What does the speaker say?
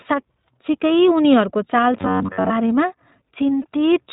साँच्चिकै उनीहरूको चालचलनका बारेमा चिन्तित